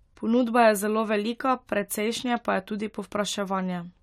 Ponudba je zelo velika, precejšnje pa je tudi povpraševanje.